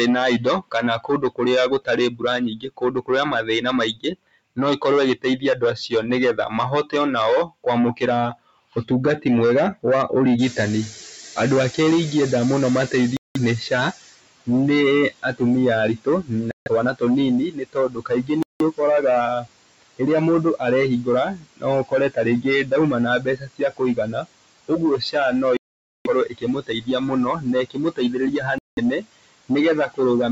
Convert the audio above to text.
na indo kana kũndũ kũrĩa gũtarĩ na mbura nyingĩ kũndũ kwĩna mathĩna maingĩ. No ĩkorwo ĩgiteithia andũ acio nĩ getha mahote onao kwamũkĩra ũtangatiu mwega wa ũrigitani. Andũ a kerĩ ingĩenda mateithio mũno nĩ SHA nĩ atumia aritũ na twana tũnini nĩ tondũ kaingĩ nĩ ũkoraga rĩrĩa mũndũ arehingũra nĩ ũkoraga tarĩngĩ ndauma na mbeca cia kũigana ũguo SHA no ĩkorwo ĩkĩmũteithia mũno na ĩkũmũteithĩrĩria hanene nĩ getha